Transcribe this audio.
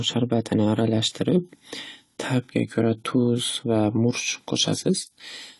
sharbatini aralashtirib tabga ko'ra tuz va murch qo'shasiz.